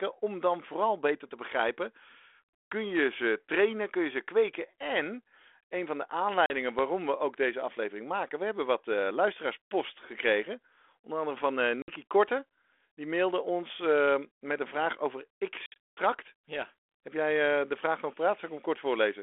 Om dan vooral beter te begrijpen kun je ze trainen, kun je ze kweken. En een van de aanleidingen waarom we ook deze aflevering maken, we hebben wat uh, luisteraarspost gekregen. Onder andere van uh, Nicky Korte. Die mailde ons eh, met een vraag over X-tract. Ja. Heb jij de vraag nog praat? Zal ik hem kort voorlezen?